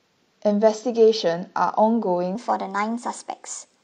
investigation are ongoing for the nine suspects